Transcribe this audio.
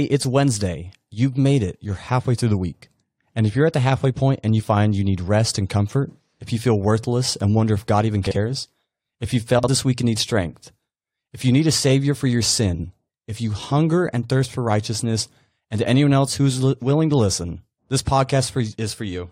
it's Wednesday. You've made it. You're halfway through the week. And if you're at the halfway point and you find you need rest and comfort, if you feel worthless and wonder if God even cares, if you failed this week and need strength, if you need a savior for your sin, if you hunger and thirst for righteousness, and to anyone else who's li- willing to listen, this podcast for, is for you,